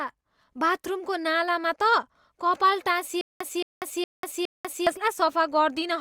बाथरुमको नालामा त कपाल टाँसिएको यसलाई सफा गर्दिनँ